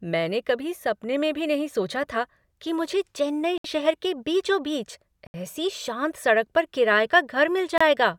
मैंने कभी सपने में भी नहीं सोचा था कि मुझे चेन्नई शहर के बीचों बीच ऐसी शांत सड़क पर किराए का घर मिल जाएगा।